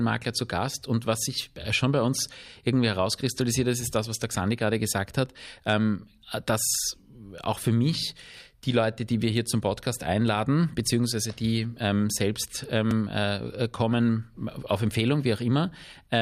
zu Gast. Und was sich äh, schon bei uns irgendwie herauskristallisiert, das ist das, was der Xandi gerade gesagt hat, ähm, äh, dass auch für mich die Leute, die wir hier zum Podcast einladen, beziehungsweise die ähm, selbst ähm, äh, kommen, auf Empfehlung, wie auch immer,